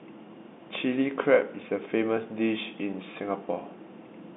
Chilli Crab is a famous dish in Singapore